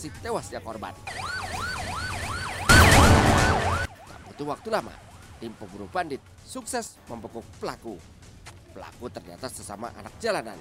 tewasnya korban butuh waktu lama, tim pemburu bandit sukses membekuk pelaku. Pelaku ternyata sesama anak jalanan.